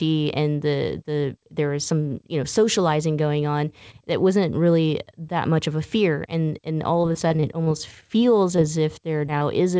and the the there was some you know socializing going on it wasn't really that much of a fear and and all of a sudden it almost feels as if there now is a